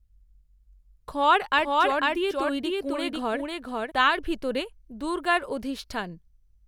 খড়, আর চট দিয়ে তৈরি কূড়েঁঘর, তার ভিতরে দূর্গার অধিষ্ঠান